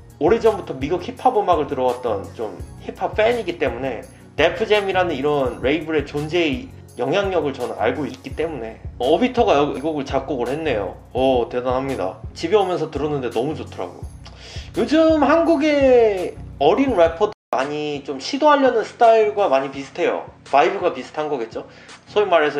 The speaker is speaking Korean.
오래전부터 미국 힙합 음악을 들어왔던 좀 힙합 팬이기 때문에 데프잼이라는 이런 레이블의 존재의 영향력을 저는 알고 있기 때문에 어비터가 뭐 이 곡을 작곡을 했네요. 오 대단합니다. 집에 오면서 들었는데 너무 좋더라고. 요즘 한국에 어린 래퍼들이 많이 좀 시도하려는 스타일과 많이 비슷해요. 바이브가 비슷한 거겠죠? 소위 말해서